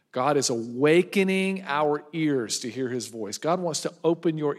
God is awakening our ears to hear his voice. God wants to open your